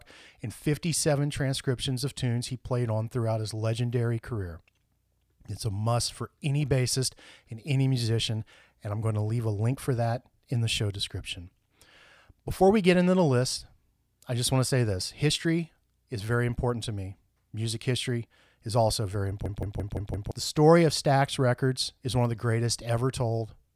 and 57 transcriptions of tunes he played on throughout his legendary career. It's a must for any bassist and any musician, and I'm going to leave a link for that in the show description. Before we get into the list, I just want to say this history is very important to me. Music history is also very important The story of Stax Records is one of the greatest ever told,